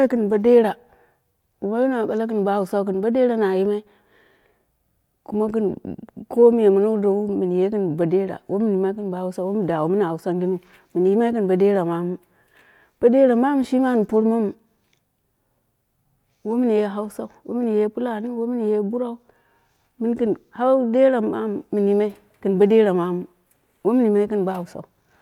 gin bodera, woi nu bala gin bo haubuu, ginbo deru nu ye kumu gɨn ko miyu nene mun yiwu yin bo deru wui min yimui yɨn bo hausau, mi yimai gin bo dera mumu, bo deru mamu shini shi pormamu wo munye haubau, womin ye piluniu, wai minye burauu, min gin bal dera mamu mun yima gin bo dera mamu wai min yimai gin bo hausau,